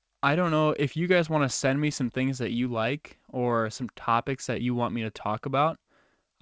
I don't know if you guys want to send me some things that you like or some topics that you want me to talk about.